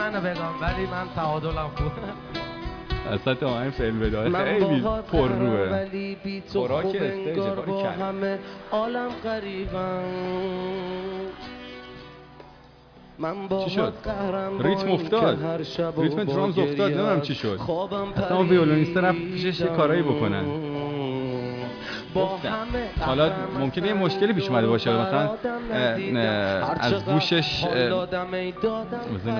منو بگم ولی من تعادلم خوبه از سطح این فیلم بداره خیلی پر روه خوراک استیج باری خوب همه عالم قریبم چی شد؟ ریتم افتاد ریتم درامز افتاد نمیدونم چی شد اصلا ویولونیسته رفت پیشش یه کارایی بکنن حالا ممکنه یه مشکلی پیش اومده باشه مثلا از گوشش